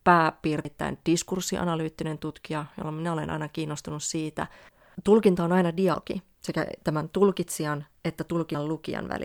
pääpiirteittäin diskurssianalyyttinen tutkija, jolla minä olen aina kiinnostunut siitä. Tulkinta on aina dialogi sekä tämän tulkitsijan että tulkinnan lukijan